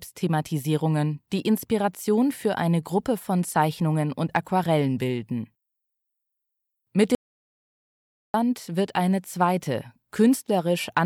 Selbstthematisierungen die Inspiration für eine Gruppe von Zeichnungen und Aquarellen bilden. Mit dem Deutschland wird eine zweite, künstlerisch